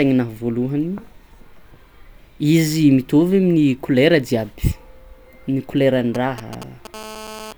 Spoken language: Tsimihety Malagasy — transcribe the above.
antsenina voalohany izy mitovy amin'ny kolera jiaby ny kolerandraha,